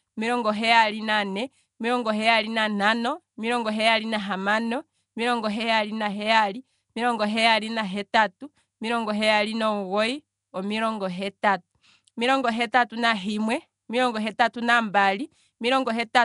omilongo heyali nane, omilongo heyali nantano, omilongo heyali nahamano, omilongo heyali naheyali, omilongo heyali nahetatu, omilongo heyali nomugoyi, omilongo hetatu, omilongo hetatu nandatu, omilongo hetatu nahimwe, omilongo hetatu nambali, omilongo hetatu